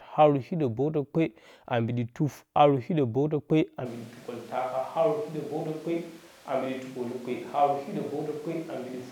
haarə hiɗe təwtə kpe a mbiɗi tufi haarə hiɗə bəwtə kpe a mbiɗi tukoltaka, haarəhidə bəwtə kpe a mbiɗi tukolukpe haarə hiɗə bəwtə kpe a mbiɗi